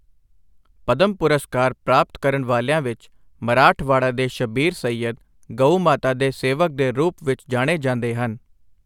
ਪਦਮ ਪੁਰਸਕਾਰ ਪ੍ਰਾਪਤ ਕਰਨ ਵਾਲਿਆਂ ਵਿੱਚ ਮਰਾਠਵਾੜਾ ਦੇ ਸ਼ਬੀਰ ਸਈਅਦ, ਗਊਮਾਤਾ ਦੇ ਸੇਵਕ ਦੇ ਰੂਪ ਵਿੱਚ ਜਾਣੇ ਜਾਂਦੇ ਹਨ।